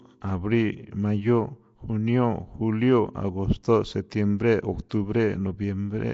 abri', mayo', junio', julio', agosto', septiembre', octubre', noviembre',